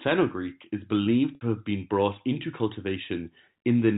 Fenugreek is believed to have been brought into cultivation in the